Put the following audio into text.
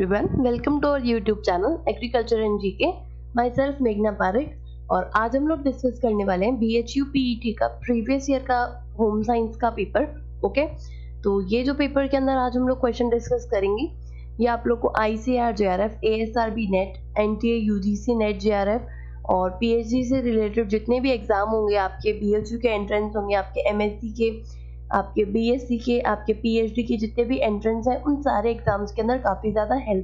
everyone, welcome to our YouTube channel Agriculture and GK. Myself Meghna Parekh और आज हम लोग डिस्कस करने वाले हैं B H U P E T का प्रीवियस ईयर का होम साइंस का पेपर ओके तो ये जो पेपर के अंदर आज हम लोग क्वेश्चन डिस्कस करेंगे ये आप लोग को I C R J R F A S R B NET N T A U G C NET J R F और पी एच डी से रिलेटेड जितने भी एग्जाम होंगे आपके बी एच यू के एंट्रेंस होंगे आपके एम एस सी के आपके बी के आपके पी के जितने भी एंट्रेंस हैं उन सारे एग्जाम्स के अंदर काफ़ी ज़्यादा हेल्प